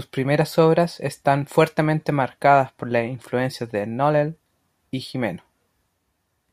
primeras obras están fuertemente marcadas por las influencias de Nonell y Gimeno.